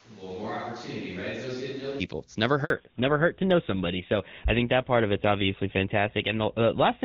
capable, more opportunity, right? It's always good to know people. It's never hurt. It's never hurt to know somebody. So I think that part of it's obviously fantastic. And the, uh, last